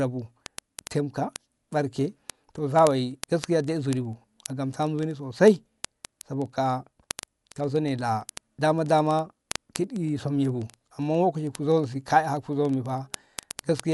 bu temka, ɓarke to zawayi gaskiya dai nzuni bu gamte mu nzuni sosai sabo ka'a kauso ne la dama- dama ki yo sonyi bu amma lokaci huzo ki ka a ƴa huzo yomo bu fa gaskiya